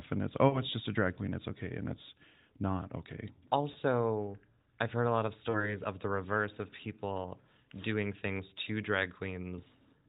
And it's, oh, it's just a drag queen. It's okay. And it's not okay. Also, I've heard a lot of stories of the reverse of people doing things to drag queens